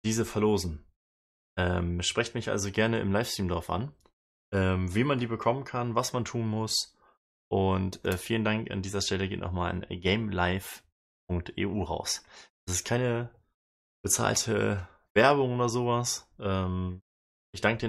diese verlosen. Ähm, sprecht mich also gerne im Livestream drauf an, ähm, wie man die bekommen kann, was man tun muss. Und äh, vielen Dank an dieser Stelle geht nochmal an gamelive.eu raus. Das ist keine bezahlte Werbung oder sowas. Ähm, ich danke denen